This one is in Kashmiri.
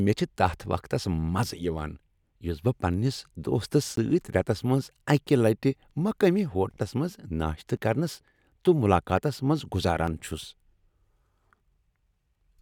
مےٚ چھ تتھ وقتس مزٕ یوان یس بہٕ پنٛنس دوستس سۭتۍ ریتس منٛز اکہ لٹہ مقٲمی ہوٹلس منٛز ناشتہٕ کرنس تہٕ ملاقاتس منٛز گزاران چھس۔